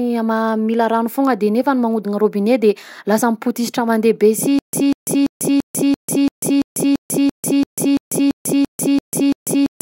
ama mila ragno foagna nefany magnodina robinet de lasa mipotisitra mandeha be si